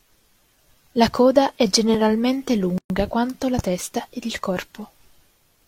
La coda è generalmente lunga quanto la testa ed il corpo.